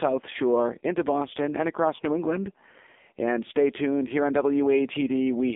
South Shore into Boston and across New England. And stay tuned here on WATD. We